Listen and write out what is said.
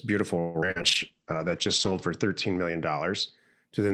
beautiful ranch uh, that just sold for $13 million. To the